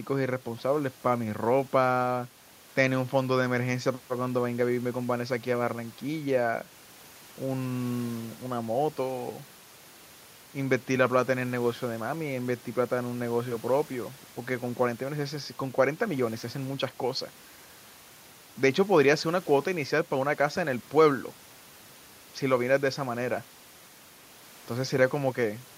irresponsables, para mi ropa, tener un fondo de emergencia para cuando venga a vivirme con Vanessa aquí a Barranquilla, un, una moto. Invertí la plata en el negocio de mami, invertí plata en un negocio propio, porque con 40 millones, se hace- con 40 millones se hacen muchas cosas. De hecho, podría ser una cuota inicial para una casa en el pueblo, si lo vieras de esa manera. Entonces sería como que,